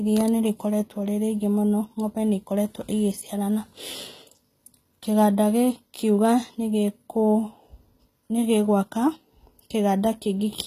iria nĩ rĩkoretwo rĩ rĩingĩ mũno, ng'ombe nĩ ikoretwo igĩciarana. Kĩganda gĩkiuga nĩ gĩgũaka kĩganda kĩngĩ